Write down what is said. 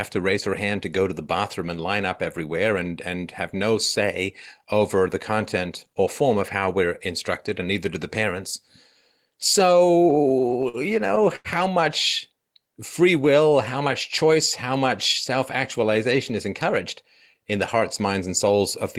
to raise our hand to go to the bathroom and line up everywhere and, and have no say over the content or form of how we're instructed, and neither do the parents. So, you know, how much free will, how much choice, how much self actualization is encouraged in the hearts, minds, and souls of the